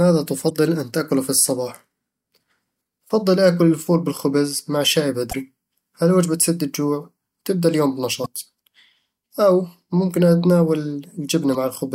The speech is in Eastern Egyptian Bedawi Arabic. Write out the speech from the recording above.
ماذا تفضل أن تأكل في الصباح؟ بفضّل آكل الفول بالخبز مع شاي بدري، هالوجبة تسد الجوع وتبدأ اليوم بنشاط أو ممكن أتناول الجبنة مع